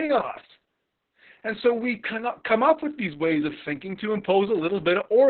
chaos. And so we cannot come up with these ways of thinking to impose a little bit of order